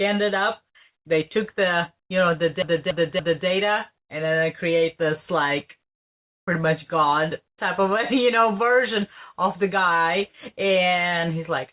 it up. They took the, you know, the data and then they create this like pretty much God type of a, you know, version of the guy. And he's like,